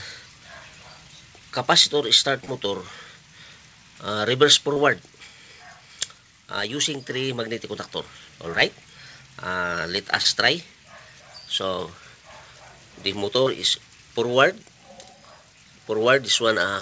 capacitor start motor uh, reverse forward uh, using three magnetic conductor right, uh, let us try so the motor is forward forward this one uh,